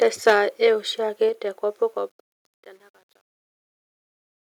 te saa ee oshiake te kopkop tenakata